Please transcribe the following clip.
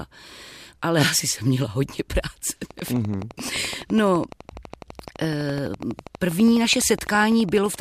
Ale asi jsem měla hodně práce. Mm-hmm. No, eh, první naše setkání bylo v